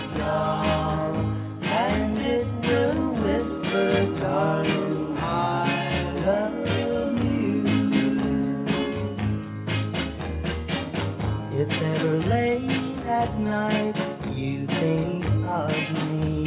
at night you think of me.